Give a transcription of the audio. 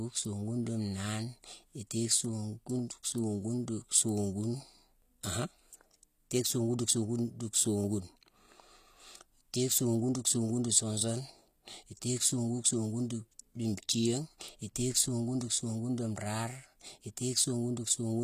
di songune di nnaane, itééghi songune di songune di songune an-ha, itééghi songune di songune di songune, itééghi songune di songune di suun sune, itééghi songune songune di nthiigh, itééghi songune di songune di nraare, itééghi songune di songune